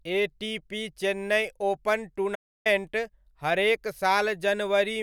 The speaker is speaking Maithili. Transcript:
एटीपी चेन्नइ ओपन टूर्नामेन्ट हरेक साल जनवरीमे